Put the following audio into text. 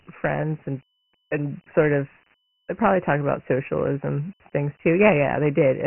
friends and and sort of they probably talked about socialism things too. Yeah, yeah, they did.